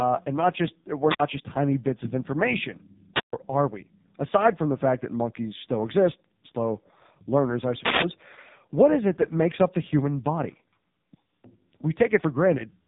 uh, and not just we're not just tiny bits of information, or are we? Aside from the fact that monkeys still exist, slow learners, I suppose. What is it that makes up the human body? We take it for granted,